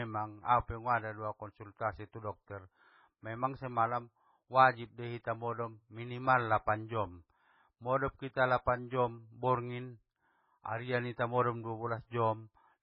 memang aupe ngungada dau konsultasi tu dokter, memang semalam wajib dei hita modom minimal lapan jam, modom kita lapan jam borngin, arian ita modom duabolas jom,